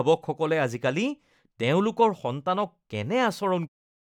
অভিভাৱকসকলে আজিকালি তেওঁলোকৰ সন্তানক কেনে আচৰণ কৰিব